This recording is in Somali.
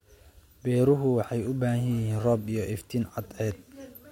Beeruhu waxay u baahan yihiin roob iyo iftiin cadceed.